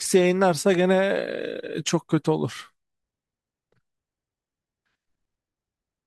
yayınlarsa gene e, çok kötü olur.